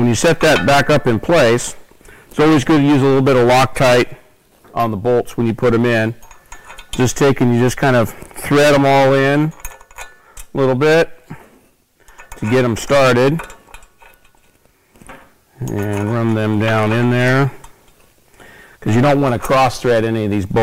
when you set that back up in place, it's always good to use a little bit of Loctite on the bolts when you put them in just take and you just kind of thread them all in a little bit to get them started and run them down in there because you don't want to cross thread any of these